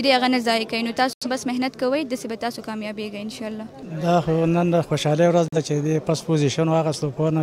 دی هغه نه ضایع کوي نو تاسو هم بس مهنت کوئ د سبا تاسو کامیابیږئ ان شاء الله دا خو نن خوشاله ورځ ده چې د پس پوزیشن واغستو په نه